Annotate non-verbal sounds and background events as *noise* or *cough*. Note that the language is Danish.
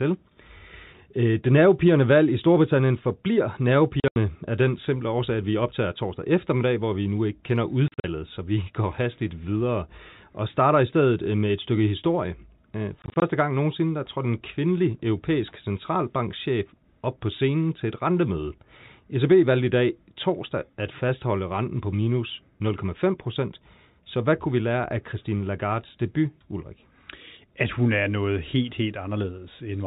til. Øh, det nervepirrende valg i Storbritannien forbliver nervepirrende af den simple årsag, at vi optager torsdag eftermiddag, hvor vi nu ikke kender udfaldet, så vi *laughs* går hastigt videre og starter i stedet øh, med et stykke historie. Øh, for første gang nogensinde, der trådte en kvindelig europæisk centralbankchef op på scenen til et rentemøde. ECB valgte i dag torsdag at fastholde renten på minus 0,5 procent. Så hvad kunne vi lære af Christine Lagardes debut, Ulrik? at hun er noget helt, helt anderledes end